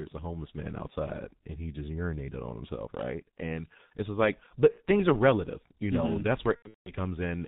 there's a homeless man outside and he just urinated on himself right and it's just like but things are relative you know mm-hmm. that's where empathy comes in